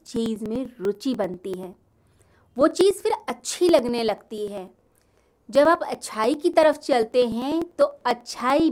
चीज़ में रुचि बनती है वो चीज़ फिर अच्छी लगने लगती है जब आप अच्छाई की तरफ चलते हैं तो अच्छाई